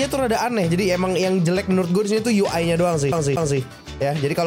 tuh rada aneh. Jadi emang yang jelek menurut gue di sini tuh UI-nya doang sih. Ya, jadi kalau